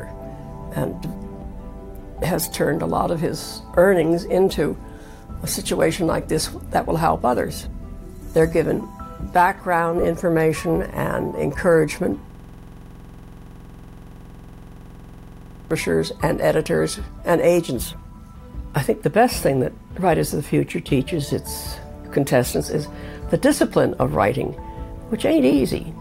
and has turned a lot of his earnings into a situation like this that will help others. They're given background information and encouragement, publishers and editors and agents. I think the best thing that Writers of the Future teaches its contestants is the discipline of writing, which ain't easy.